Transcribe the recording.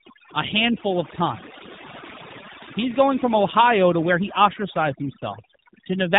a handful of times. He's going from Ohio to where he ostracized himself to Nevada